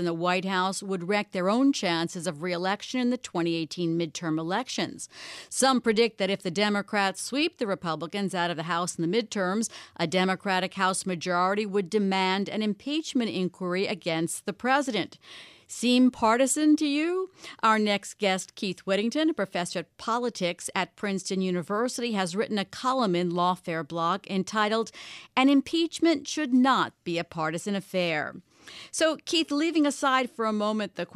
in the White House would wreck their own chances of reelection in the 2018 midterm elections. Some predict that if the Democrats sweep the Republicans out of the House in the midterms, a Democratic House majority would demand an impeachment inquiry against the president seem partisan to you? Our next guest, Keith Whittington, a professor of politics at Princeton University, has written a column in Lawfare blog entitled, An Impeachment Should Not Be a Partisan Affair. So, Keith, leaving aside for a moment the